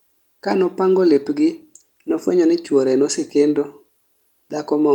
Ka nopango lepgi nofwenyo ni chwore nosekendo dhako